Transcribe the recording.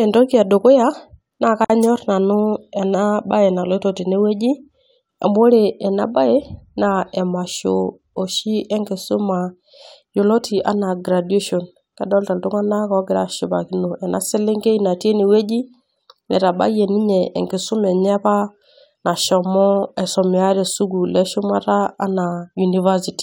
entoki e dukuya naa kainyor nanu ena bae naloito tene wueji, amu ore ena bae naa emasho oshi enkisuma yioloti anaa graduation. Adolita iltung'ana ogira ashipakino ena selenkei natii ene wueji, nnaitabaiyie ninye enkisuma enye opaa nashomo aisumea te sukuul e ahumata anaa University.